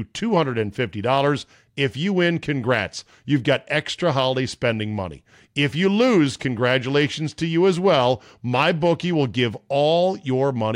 $250. If you win, congrats. You've got extra holiday spending money. If you lose, congratulations to you as well. My bookie will give all your money